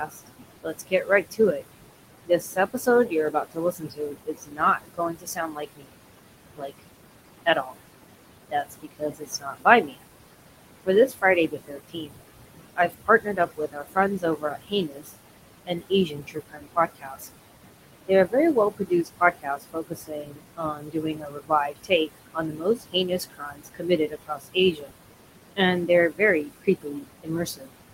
Let's get right to it. This episode you're about to listen to is not going to sound like me. Like, at all. That's because it's not by me. For this Friday the 13th, I've partnered up with our friends over at Heinous, an Asian true crime podcast. They're a very well produced podcast focusing on doing a revived take on the most heinous crimes committed across Asia and they're very creepily immersive.